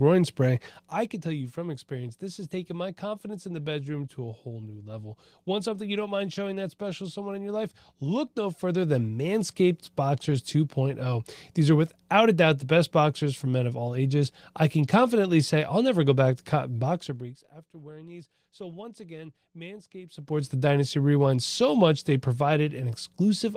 groin spray. I can tell you from experience, this has taken my confidence in the bedroom to a whole new level. Want something you don't mind showing that special someone in your life? Look no further than Manscaped Boxers 2.0. These are without a doubt the best boxers for men of all ages. I can confidently say I'll never go back to cotton boxer briefs after wearing these. So once again, Manscaped supports the Dynasty Rewind so much they provided an exclusive